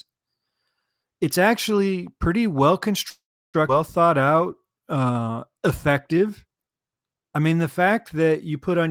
it's actually pretty well constructed, well thought out, uh, effective. I mean, the fact that you put on